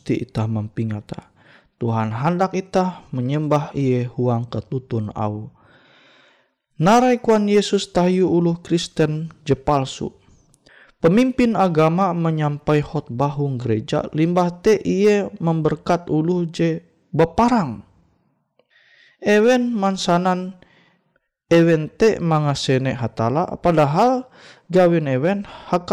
itah mempingata Tuhan hendak itah menyembah iye huang ketutun au. Narai kuan Yesus tayu ulu Kristen jepalsu. Pemimpin agama menyampai hot bahung gereja limbah te iye memberkat ulu je beparang. Ewen mansanan ewen te mangasene hatala padahal gawin ewen